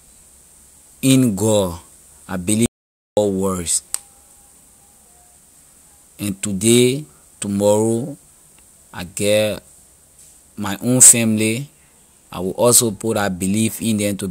in god I believe god words and today tomorrow I get my own family I will also put la believe in them to